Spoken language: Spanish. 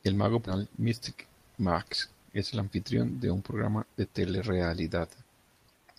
El mago profesional "Mystic Max" es el anfitrión de un programa de telerrealidad.